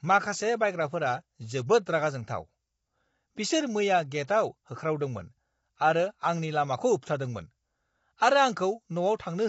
माखासे बायग्राफोरा जोबोद रागाजोंथाव। बिसोर मैया गेटआव होख्रावदोंमोन आरो आंनि लामाखौ होबथादोंमोन, आरो आंखौ न'आव थांनो